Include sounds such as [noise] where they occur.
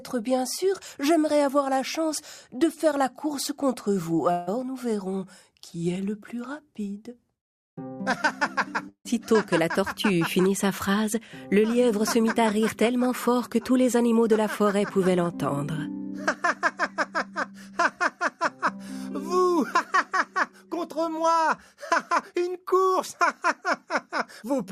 être bien sûr, j'aimerais avoir la chance de faire la course contre vous. Alors nous verrons qui est le plus rapide. [laughs] Aussitôt que la tortue finit sa phrase, le lièvre se mit à rire tellement fort que tous les animaux de la forêt pouvaient l'entendre. [laughs] vous [laughs] Contre moi [laughs] Une course [laughs] Vous